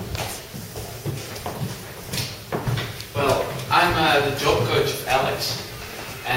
uh, the job coach of Alex,